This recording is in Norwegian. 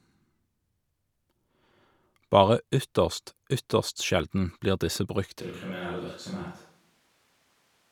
Bare ytterst, ytterst sjelden blir disse brukt til kriminell virksomhet.